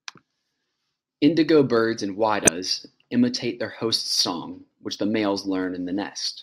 Indigobirds and whydahs imitate their host's song, which the males learn in the nest.